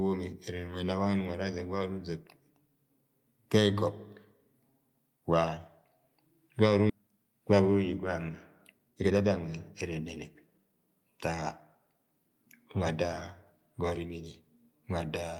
iwowomi ẹrẹ ẹbọni ẹna wangẹ gwa uru uzẹg vwa uru-uzẹg ga ẹgọp, wa-a-gwa erungi gwa urunyi vwa ama ege ẹdada nwẹ ẹrẹ ẹnẹng ntak ye emo ada ga oirmini, emo ada